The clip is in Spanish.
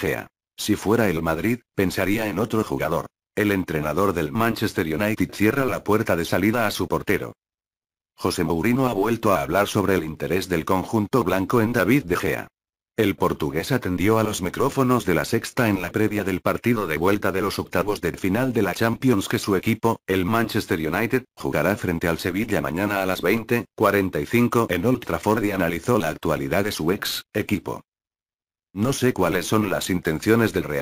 Gea. Si fuera el Madrid, pensaría en otro jugador. El entrenador del Manchester United cierra la puerta de salida a su portero. José Mourinho ha vuelto a hablar sobre el interés del conjunto blanco en David De Gea. El portugués atendió a los micrófonos de la sexta en la previa del partido de vuelta de los octavos de final de la Champions que su equipo, el Manchester United, jugará frente al Sevilla mañana a las 20.45 en Old Trafford y analizó la actualidad de su ex equipo. No sé cuáles son las intenciones del Real